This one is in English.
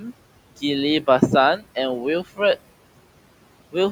Ghillie Basan and Wilfed Wilfed